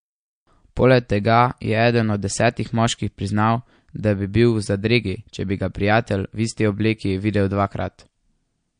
Poleg tega je eden od desetih moških priznal, da bi bil v zadregi, če bi ga prijatelj v isti obleki videl dvakrat.